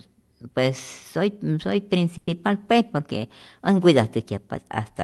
pues soy soy principal, pues por que ät cuidatzäjkyajpa't hasta